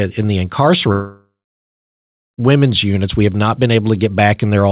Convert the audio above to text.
in the incarcerated, women's units. We have not been able to get back in there all